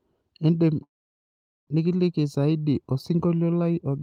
idim nikiliki ziadi osingoliolai